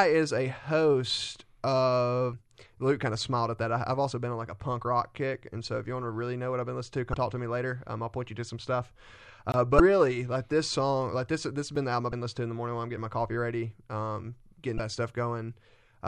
is a host of. Luke kind of smiled at that. I, have also been on like a punk rock kick. And so if you want to really know what I've been listening to, come talk to me later. Um, I'll point you to some stuff. Uh, but really, like this song, like this, this has been the album I've been listening to in the morning while I'm getting my coffee ready, um, getting that stuff going.